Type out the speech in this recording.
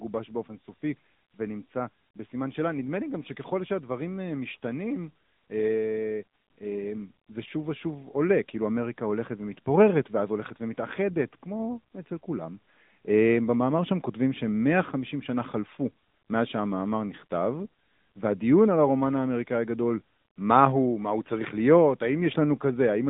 גובש באופן סופי ונמצא בסימן שאלה. נדמה לי גם שככל שהדברים אה, משתנים, אה, אה זה שוב ושוב עולה, כאילו אמריקה הולכת ומתפוררת, ואז הולכת ומתאחדת, כמו אצל כולם. אה, במאמר שם כותבים ש-150 שנה חלפו מאז שהמאמר נכתב, והדיון על הרומן האמריקאי הגדול, מה הוא, מה הוא צריך להיות, האם יש לנו כזה, האם